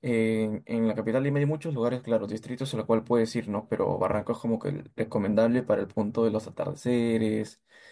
En, en la capital Lima hay muchos lugares, claro, distritos a los cual puedes ir, ¿no? Pero Barranco es como que el recomendable para el punto de los atardeceres.